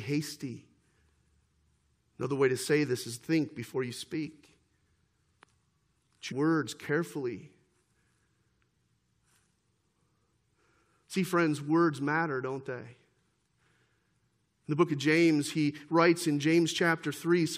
hasty. Another way to say this is think before you speak. Choose words carefully. See, friends, words matter, don't they? In the book of James, he writes in James chapter 3